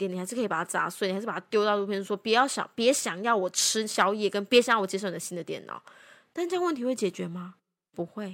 电，你还是可以把它砸碎，你还是把它丢到路边，说不要想别想要我吃宵夜，跟别想要我接受你的新的电脑。但这样问题会解决吗？不会。